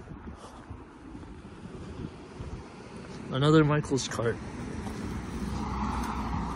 Another Michael's cart.